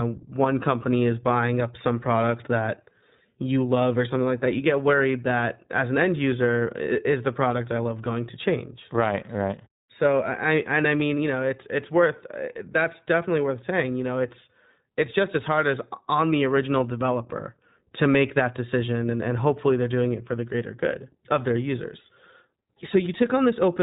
know, one company is buying up some product that you love or something like that, you get worried that as an end user, is the product I love going to change? Right, right. So I and I mean, you know, it's it's worth uh, that's definitely worth saying. You know, it's it's just as hard as on the original developer to make that decision, and, and hopefully they're doing it for the greater good of their users. So you took on this open